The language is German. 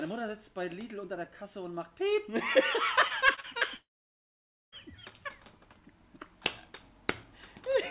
Mutter sitzt bei Lidl unter der Kasse und macht Piep.